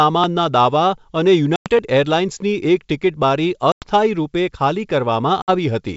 સામાનના દાવા અને યુનાઈટેડ એરલાઈન્સની એક ટિકિટબારી અસ્થાયી રૂપે ખાલી કરવામાં આવી હતી.